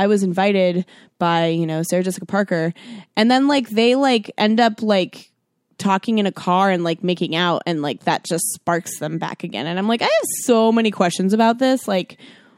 was invited by you know Sarah Jessica Parker, and then like they like end up like talking in a car and like making out, and like that just sparks them back again. And I'm like, I have so many questions about this, like.